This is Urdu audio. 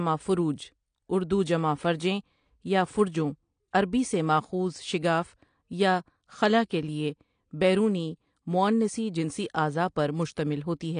جمع فُرُوج، اردو جمع فرجیں یا فرجوں، عربی سے ماخوذ شگاف یا خلا کے لیے بیرونی مؤنثی جنسی اعضا پر مشتمل ہوتی